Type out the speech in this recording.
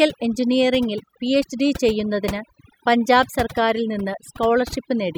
എഞ്ചിനീയറിംഗിൽ പിഎച്ച്‌ഡി ചെയ്യുന്നതിന് പഞ്ചാബ് സർക്കാരിൽ നിന്ന് സ്കോളർഷിപ്പ് നേടി.